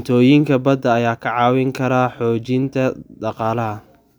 Cuntooyinka badda ayaa kaa caawin kara xoojinta dhaqaalaha.